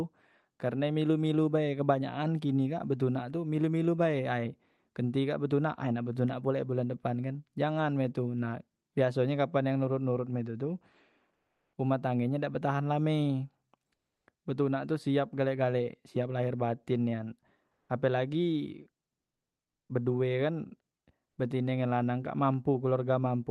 tu karne milu milu bae, kebanyakan kini kak betunak tu milu milu bae ay genti kak betunak ay nak betunak pule bulan depan kan jangan mak itu nah biasonye kapan nak nurot nurot mak itu tu humah tangganye dak betahan lame betunak tu siap gale- gale siap lahir batin nian apelagi bedue kan betine ngan lanang kak mampu keluarga mampu